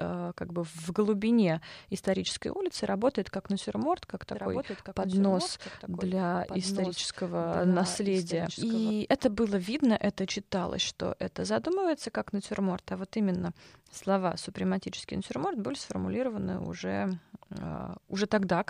э, как бы в глубине исторической улицы, работает как натюрморт, как такой поднос для исторического наследия. И это было видно, это читалось, что это задумывается как натюрморт, а вот именно слова супрематический классический натюрморт были сформулированы уже, а, уже тогда,